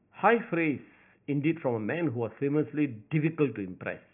high praise indeed from a man who was famously difficult to impress